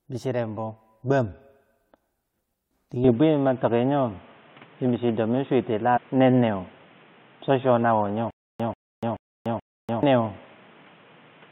bichirembo gwam, dike bwe matoki yoh min bi chir do min sur tiyweu nenneu, cho chonawunyo neu